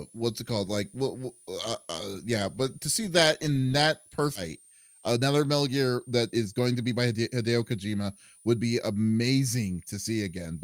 what's it called like well, uh, uh, yeah but to see that in that perfect right another metal gear that is going to be by hideo kojima would be amazing to see again